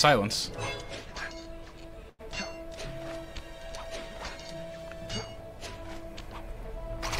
silence.